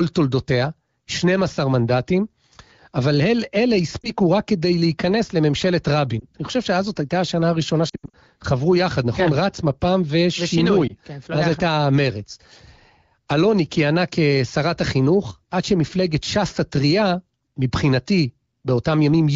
תולדותיה, 12 מנדטים, אבל אל, אלה הספיקו רק כדי להיכנס לממשלת רבין. אני חושב שאז זאת הייתה השנה הראשונה שהם חברו יחד, נכון? כן. רץ, מפ"ם ושינוי. ושינוי. כן, אז הייתה מרץ. אלוני כיהנה כשרת החינוך, עד שמפלגת ש"ס הטריה, מבחינתי, באותם ימים